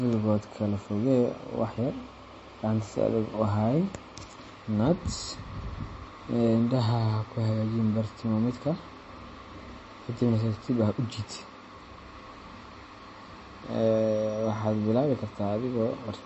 lugood kala fogee wax yar, gacanta si adag u hay nuts, indhaha ku hagaaji bartilmaameedka, kadibna si tartiib ah u jiid. Waxaad bilaabi kartaa adigoo